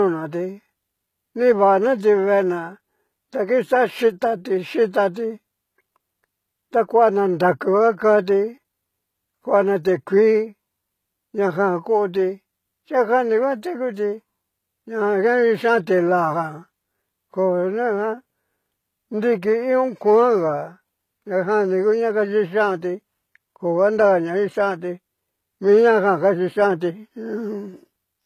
ti nivanati vee na ta kixa yitati yitati ta kuana nraku ka kati kuana tikuii najan koti, niajanni nguan tekuti ñajan nguan kixan ti'la jan kona nguan nriki ion kuan ga ñajan ni nguan a kixanti koga nraka na kixanti miña jan akixanti.